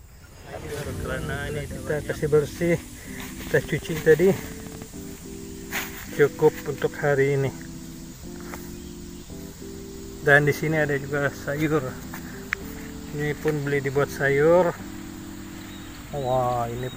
karena ini kita kasih bersih kita cuci tadi cukup untuk hari ini dan di sini ada juga sayur ini pun beli dibuat sayur wah ini